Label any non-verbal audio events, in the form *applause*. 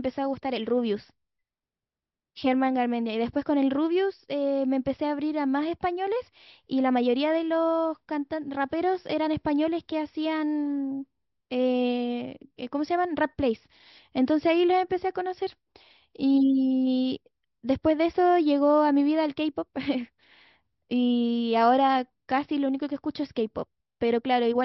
empezó a gustar el Rubius, Germán Garmendia. Y después con el Rubius eh, me empecé a abrir a más españoles y la mayoría de los cantan raperos eran españoles que hacían, eh, eh, ¿cómo se llaman? Rap plays. Entonces ahí los empecé a conocer. Y después de eso llegó a mi vida el K-pop *laughs* y ahora casi lo único que escucho es K-pop. Pero claro, igual